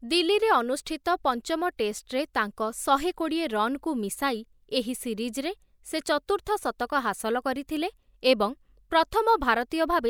ଦିଲ୍ଲୀରେ ଅନୁଷ୍ଠିତ ପଞ୍ଚମ ଟେଷ୍ଟରେ ତାଙ୍କ ଶହେ କୋଡ଼ିଏ ରନ୍‌କୁ ମିଶାଇ ଏହି ସିରିଜରେ ସେ ଚତୁର୍ଥ ଶତକ ହାସଲ କରିଥିଲେ ଏବଂ ପ୍ରଥମ ଭାରତୀୟ ଭାବେ